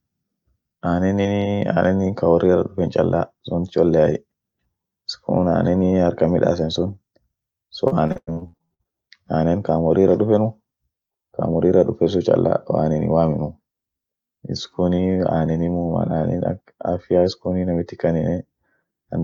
aneninii anen ka horiara dufen challa sunt cholleay, iskun anenii harkan midasen sun, sun anenimu, anen kam horira dufenu, kaam horira dufen sun challa, wo anen womenu, iskuni anenimuu maan anen ak afia iskuni namitin kanine